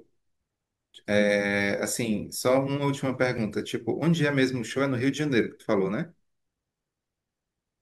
é, assim, só uma última pergunta. Tipo, onde é mesmo o show? É no Rio de Janeiro que tu falou, né?